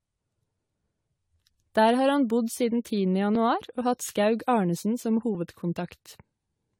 Der har han bodd siden 10. januar og hatt Skaug Arnesen som hovedkontakt.